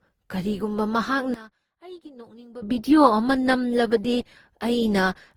ꯀꯔꯤꯒꯨꯝꯕ ꯃꯍꯥꯛꯅ ꯑꯩꯒꯤ ꯅꯣꯛꯅꯤꯡꯕ ꯚꯤꯗꯤꯑꯣ ꯑꯃ ꯅꯝꯂꯕꯗꯤ, ꯑꯩꯅ